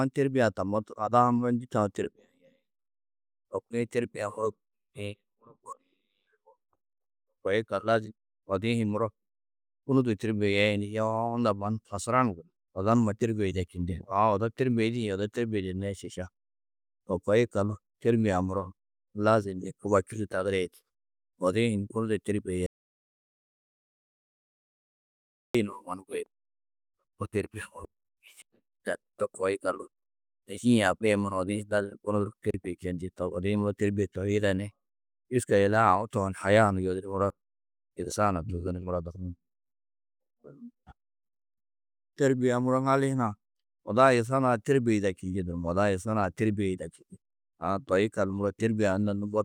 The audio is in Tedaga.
mannu têrbie-ã tammo to ada-ã muro ndû tau têrbie-ã yeĩ. To kuĩ têrbie-ã muro kunu koo di to koo yikaldu lazim odi-ĩ hi muro kunu du têrbie yeĩ ni, yewo unda mannu hasuran gunú. Odo numa têrbie yida čindi, aũ odo têrbie yidĩ yê odo têrbie tidannãá yê šiša. To koo yikaldu, têrbie-ã muro lazim ni kuba čû du tadiri ni odi-ĩ hi ni kunu du têrbie yeri nuũ mannu guyunú. to koo yikallu ayî-ĩ yê abba-ã yê muro odi-ĩ hi gali di kunu du têrbie čendi, odi-ĩ muro têrbie to hi yida ni jûska yunu-ã aũ tohu ni haya hunu yodiri, muro dugusa huna muro dahu-ã. Tèrbie-ã muro ŋali hunã odo a yuson-ã têrbie yida čindĩ durumuũ, odo a yuson-ã têrbie yida čindi. A toi yikallu, muro têrbie unda mbo